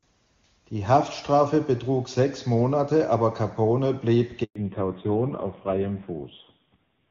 Die Haftstrafe betrug sechs Monate, aber Capone blieb gegen Kaution auf freiem Fuß.